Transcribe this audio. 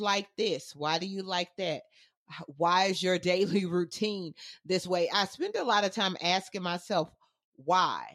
like this? Why do you like that? Why is your daily routine this way? I spend a lot of time asking myself why.